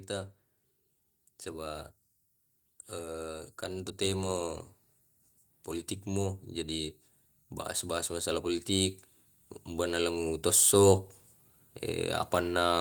saba kan tu timu politikmu, jadi bahas bahas masalah politik banalang mu tosso, apa na